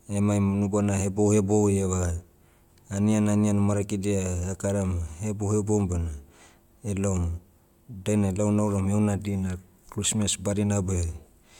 emaim unubana hebouhebou ieva, anian anian marakidia ekaram, hebouheboum bena, eloum. Dainai lau nauram heuna dina, christmas badina beh,